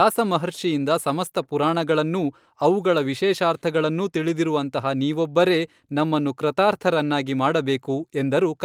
ವ್ಯಾಸಮಹರ್ಷಿಯಿಂದ ಸಮಸ್ತ ಪುರಾಣಗಳನ್ನೂ ಅವುಗಳ ವಿಶೇಷಾರ್ಥಗಳನ್ನೂ ತಿಳಿದಿರುವಂತಹ ನೀವೊಬ್ಬರೇ ನಮ್ಮನ್ನು ಕೃತಾರ್ಥರನ್ನಾಗಿ ಮಾಡಬೇಕು, ಎಂದರು